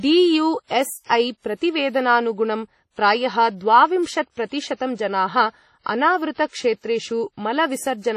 DUSA. प्रतिवेदनानुगुणं प्रायः द्वाविम्शत्प्रतिशतं जनाः अनावृत क्षेत्रेषु मल विसर्जनं